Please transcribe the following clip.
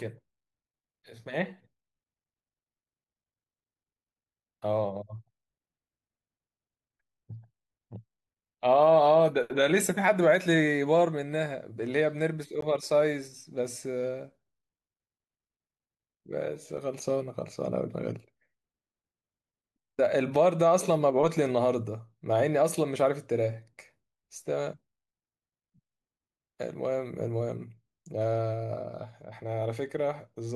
اسمها ايه اه اه اه ده, ده لسه في حد بعت لي بار منها اللي هي بنلبس اوفر سايز بس بس خلصانه خلصانه أوي دماغي. ده البار ده اصلا مبعوت لي النهارده مع اني اصلا مش عارف التراك بس تمام المهم المهم آه احنا على فكره الظاهر